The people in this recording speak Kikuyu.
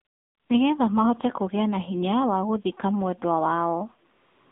Nĩgetha mahote kũgia na hinya wa gũthika mwenda wao